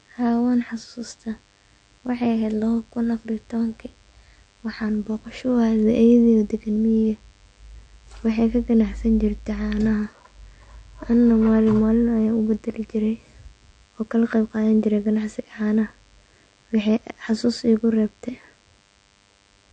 Haa wanxasusta wexey eheed lawada kuun iyo afar iyo tobanki waxan boqasho uade ayeydeyda dagan miiga wexey kagacansani jirte canaha ana malin malin an kaqeyb qadani jire gancasiga canaha oo xasus ayey igurebte.